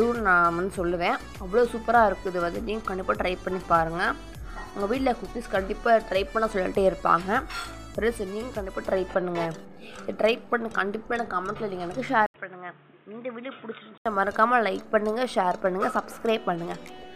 நான் வந்து சொல்லுவேன் அவ்வளோ சூப்பராக இருக்குது வந்து நீங்கள் கண்டிப்பாக ட்ரை பண்ணி பாருங்கள் உங்கள் வீட்டில் குக்கீஸ் கண்டிப்பாக ட்ரை பண்ண சொல்லிகிட்டே இருப்பாங்க ஃப்ரெண்ட்ஸ் நீங்கள் கண்டிப்பாக ட்ரை பண்ணுங்கள் ட்ரை பண்ண கண்டிப்பாக எனக்கு கமெண்ட்டில் நீங்கள் எனக்கு ஷேர் பண்ணுங்கள் இந்த வீடியோ பிடிச்சிருந்துச்சா மறக்காமல் லைக் பண்ணுங்கள் ஷேர் பண்ணுங்கள் சப்ஸ்கிரைப் பண்ணுங்கள்